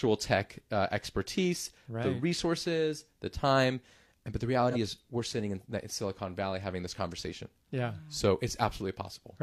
tech uh, expertise, right. the resources, the time. But the reality is, we're sitting in, in Silicon Valley having this conversation. Yeah. So it's absolutely possible.